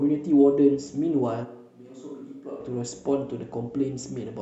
community wardens meanwhile may also be deployed to respond to the complaints about